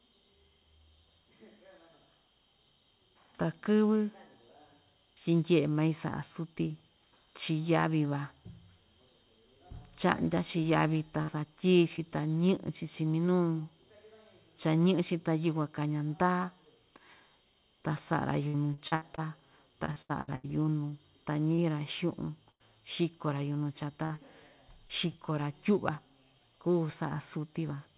ta kɨvɨ tyi ndyeꞌe mai saꞌa suti, chii yavi van chaꞌndya‑chi yavi ta satyii‑chi ta ñɨꞌɨ‑chi chii minuu cha ñɨꞌɨ‑chi ta yukuan kaña ndaa ta saꞌa‑ra yunu chata, ta saꞌa‑ra yunu ta ñiꞌi‑ra xuꞌun xikora yuñu chata xikora tyuꞌva kuu saꞌa suti van